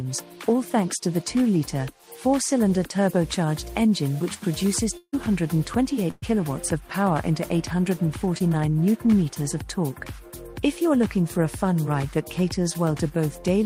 all thanks to the 2 litre, 4 cylinder turbocharged engine which produces 228 kilowatts of power into 849 newton meters of torque. If you're looking for a fun ride that caters well to both daily